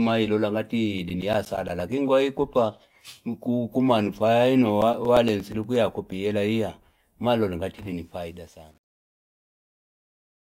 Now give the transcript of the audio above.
maila ulangati hindi ni asala, lakini kwa ukope kukuma nufai na wale nsilikuya kupi hila hiya, ulangati hindi nifaida sana.